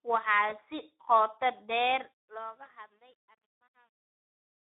Waxaa si qoto dheer looga hadlay arrimaha midnimada.